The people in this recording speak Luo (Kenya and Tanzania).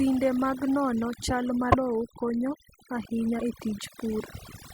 mag nono chal mar lowo konyo ahinya e tij pur.